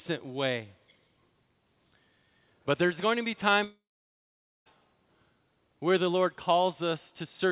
way. But there's going to be times where the Lord calls us to search